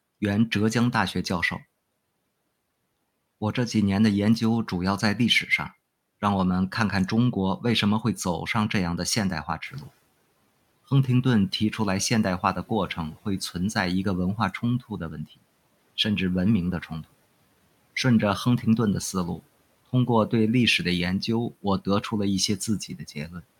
原浙江大学教授。我这几年的研究主要在历史上，让我们看看中国为什么会走上这样的现代化之路。亨廷顿提出来，现代化的过程会存在一个文化冲突的问题，甚至文明的冲突。顺着亨廷顿的思路。通过对历史的研究，我得出了一些自己的结论。